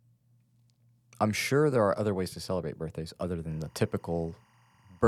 i'm sure there are other ways to celebrate birthdays other than the typical